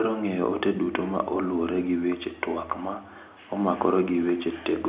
ng'eyo ote duto ma oluwore gi weche tuak ma omakore gi weche